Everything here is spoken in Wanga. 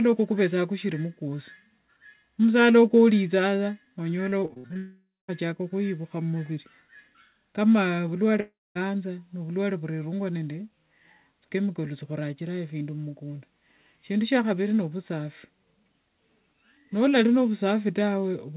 oko khuvethanga nikusirimo kwosi, musala oko orithanga saa nonyola vwakhachaka khuyivukha mumuviri kama vulware cancer, vulware vurerungwa nde thichemical thiakhurachiranga ephindu mumukunda, shindu shiakhaviri nivusafi, nolari nde vusafi taa ovulware